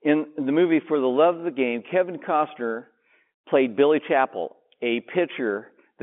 In the movie For the Love of the Game, Kevin Costner played Billy Chapel, a pitcher